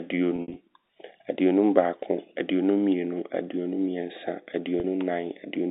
Aduonum Aduonum baako Aduonum mmienu Aduonum mmeɛnsa Aduonum nnan